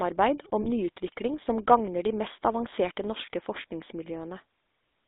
samarbeid om nyutvikling som gagner de mest avanserte norske forskningsmiljøene.